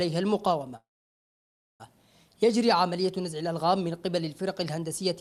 عليها المقاومة يجري عملية نزع الألغام من قبل الفرق الهندسية